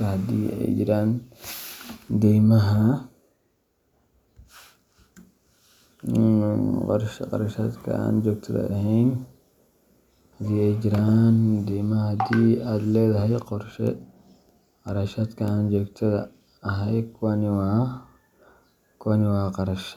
haddii ay jiraan Deymaha haddii aad leedahay Qorshee Kharashaadka Aan Joogtada ahay Kuwani waa kharashaadka